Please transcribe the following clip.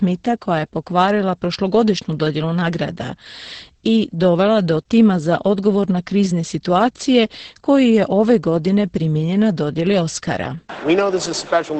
Smitha koja je pokvarila prošlogodišnju dodjelu nagrada i dovela do tima za odgovor na krizne situacije koji je ove godine primijenjena dodjeli Oscara.